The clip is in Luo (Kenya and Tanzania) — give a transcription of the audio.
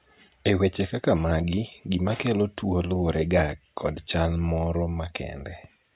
e weche kaka magi, gima kelo tuo luwore ga kod chal moro makende